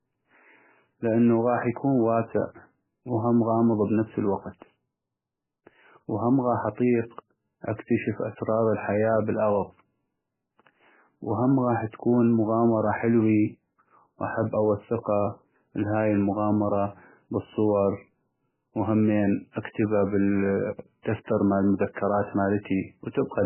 لأنو غاح يكون واسع وهم غامض بنفس الوقت وهم غاح اطيق اكتشف أسرار الحياة بالاغض ، وهم غاح تكون مغامرة حلوي واحب اوثقه لهاي المغامرة بالصور وهمين اكتبا بال اا دفتر مال مذكرات مالتي وتبقى